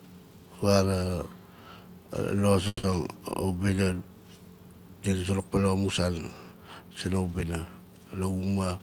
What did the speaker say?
tua ra lozang a ubina dina zuruk paalau amusan sina ubina la umaa